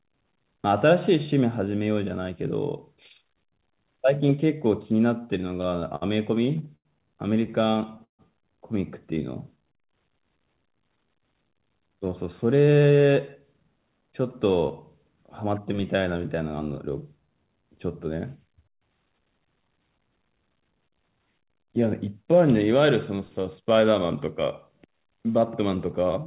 まあ、新しい趣味始めようじゃないけど、最近結構気になってるのが、アメコミアメリカンコミックっていうの。そうそう、それ、ちょっとハマってみたいなみたいなのがあるの、ちょっとね。いや、いっぱいあるね。いわゆるそのさ、スパイダーマンとか、バットマンとか、